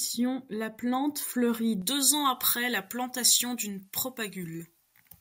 conditions, la plante fleurit deux ans après la plantation d'une propagule.